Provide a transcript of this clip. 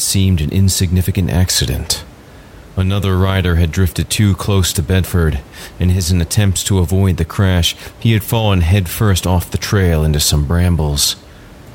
seemed an insignificant accident. Another rider had drifted too close to Bedford, and in his attempts to avoid the crash, he had fallen headfirst off the trail into some brambles.